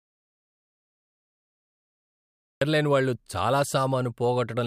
airline వాళ్ళు చాలా సామాను పోగొట్డడంలో